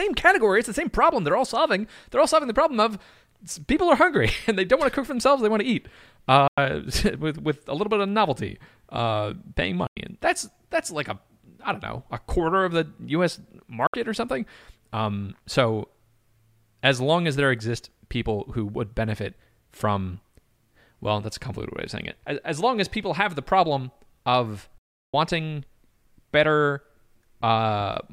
same category. It's the same problem. They're all solving. They're all solving the problem of people are hungry and they don't want to cook for themselves. They want to eat uh, with with a little bit of novelty, uh, paying money, and that's that's like a I don't know a quarter of the U.S. market or something. Um, so as long as there exist people who would benefit from well that's a convoluted way of saying it as, as long as people have the problem of wanting better uh,